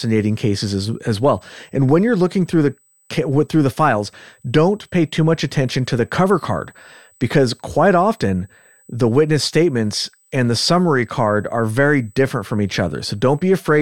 cases as, as well. And when you're looking through the through the files, don't pay too much attention to the cover card because quite often the witness statements and the summary card are very different from each other. So don't be afraid